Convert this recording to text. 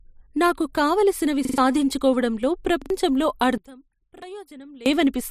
నాకు కావలసినవి సాధించుకోవడంలో ప్రపంచంలో అర్ధం, ప్రయోజనం లేవనిపిస్తాయి.